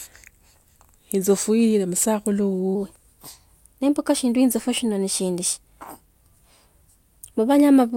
insofu lire musakhulu wuwe. Nembuka shindu insofu shino ni shindushi. Mubanyama